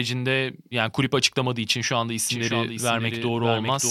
haricinde yani kulüp açıklamadığı için şu anda isimleri vermek doğru olmaz